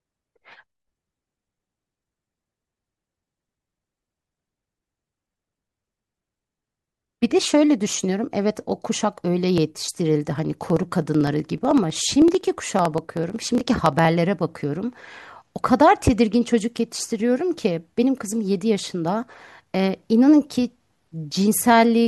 Bir de şöyle düşünüyorum. Evet o kuşak öyle yetiştirildi hani koru kadınları gibi ama şimdiki kuşağa bakıyorum. Şimdiki haberlere bakıyorum. O kadar tedirgin çocuk yetiştiriyorum ki benim kızım 7 yaşında. Ee, inanın ki cinsellik